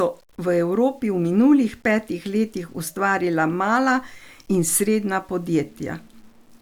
so v Evropi v minulih petih letih ustvarila mala in srednja podjetja.